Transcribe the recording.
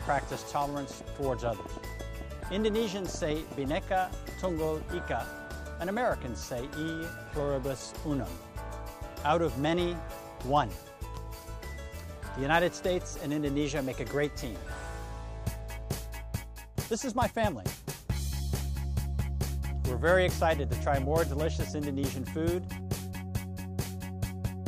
practice tolerance towards others. Indonesians say Bhinneka Tunggal Ika, and Americans say E pluribus unum. Out of many, one. The United States and Indonesia make a great team. This is my family. We're very excited to try more delicious Indonesian food